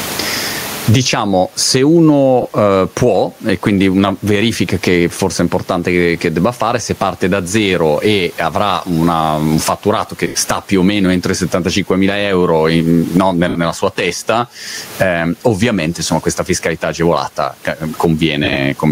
Diciamo, se uno uh, può, e quindi una verifica che forse è importante che, che debba fare, se parte da zero e avrà una, un fatturato che sta più o meno entro i 75.000 euro in, no, nella, nella sua testa, eh, ovviamente insomma, questa fiscalità agevolata eh, conviene, conviene